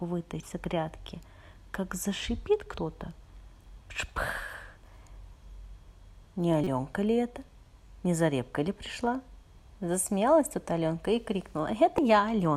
вытащить с грядки, как зашипит кто-то. Шпх! Не Аленка ли это? Не за репкой ли пришла? Засмеялась тут Аленка и крикнула. Это я,